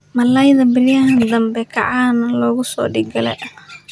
Malaydha beryahan dambe kacan lokusodigle.